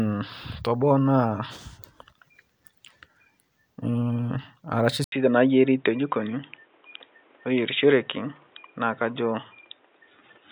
taboo naa arashu si nayeri ltojikoni loyerisheriki naakajo